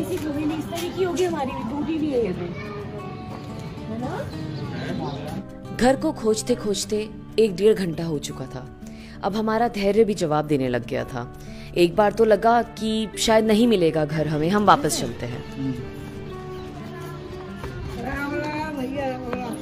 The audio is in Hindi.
घर को खोजते खोजते एक डेढ़ घंटा हो चुका था अब हमारा धैर्य भी जवाब देने लग गया था एक बार तो लगा कि शायद नहीं मिलेगा घर हमें हम वापस चलते हैं